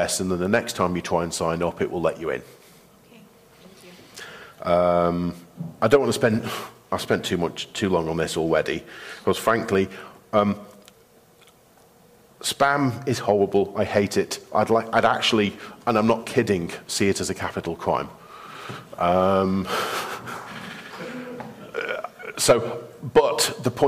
and then the next time you try and sign up, it will let you in. Okay. Thank you. Um, I don't want to spend, I've spent too much, too long on this already, because frankly, um, spam is horrible. I hate it. I'd like, I'd actually, and I'm not kidding, see it as a capital crime. Um, so but the